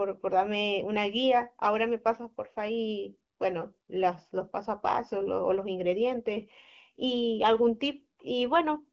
por, por darme una guía. Ahora me pasas, porfa, ahí, bueno, los, los paso a paso, lo- o los ingredientes y algún tip. Y bueno,